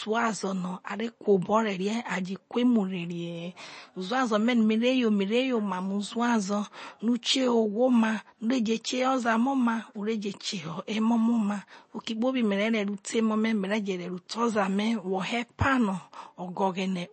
uzuazo no are kuo obo re rei he uzuazo me no me re yo me re yo emamo uzuazo uzuazo oma no ikieho oma no ore je kieho oza me oma ki eho emo me oma oke kpobi me re ve re erote emo me me re je re ero te oza me epano ogo ghene